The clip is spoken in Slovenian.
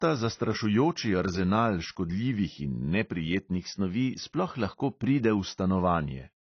ta zastrašujoči arzenal škodljivih in neprijetnih snovi sploh lahko pride v stanovanje?